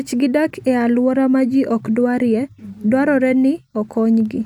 gidak e alwora ma ji ok dwarie, dwarore ni okonygi.